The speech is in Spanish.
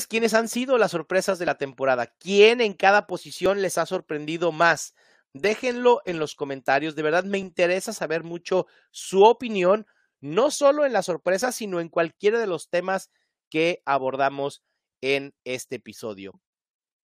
¿quiénes han sido las sorpresas de la temporada? ¿Quién en cada posición les ha sorprendido más? Déjenlo en los comentarios. De verdad, me interesa saber mucho su opinión, no solo en las sorpresas, sino en cualquiera de los temas que abordamos en este episodio.